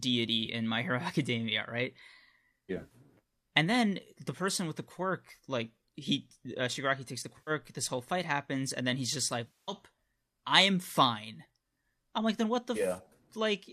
deity in My Hero Academia, right? Yeah. And then the person with the quirk like he uh, Shigaraki takes the quirk. This whole fight happens, and then he's just like, "Welp, I am fine." I'm like, then what the yeah. f- like?